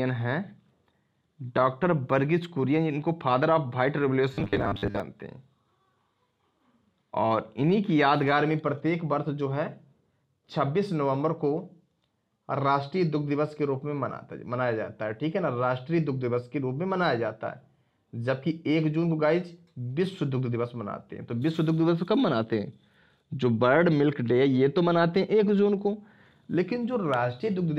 हैं डॉक्टर बर्गिज कुरियन इनको father of white revolution के नाम से जानते हैं और इन्हीं की यादगार में प्रत्येक वर्ष जो है 26 नवंबर को राष्ट्रीय दुग्ध दिवस के रूप में मनाता मनाया जाता है ठीक है ना राष्ट्रीय दुग्ध दिवस के रूप में मनाया जाता है जबकि एक जून को गाइज विश्व दुग्ध दिवस मनाते हैं तो विश्व दुग्ध दिवस कब मनाते हैं जो बर्ड मिल्क डे ये तो मनाते हैं एक जून को लेकिन जो राष्ट्रीय दुग्ध